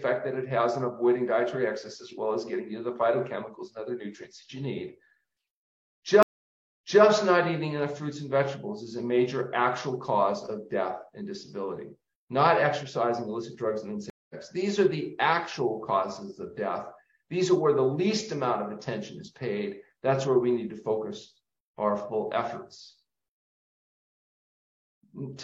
effect that it has on avoiding dietary excess as well as getting you the phytochemicals and other nutrients that you need. Just not eating enough fruits and vegetables is a major actual cause of death and disability. Not exercising, illicit drugs, and unsafe sex. These are the actual causes of death these are where the least amount of attention is paid. That's where we need to focus our full efforts.